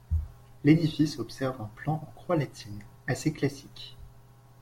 L'édifice observe un plan en croix latine, assez classique.